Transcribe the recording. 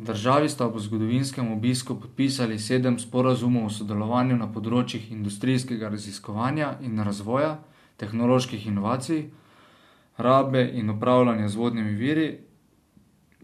Državi sta ob zgodovinskem obisku podpisali sedem sporazumov o sodelovanju na področjih industrijskega raziskovanja in razvoja, tehnoloških inovacij, rabe in upravljanja z vodnimi viri,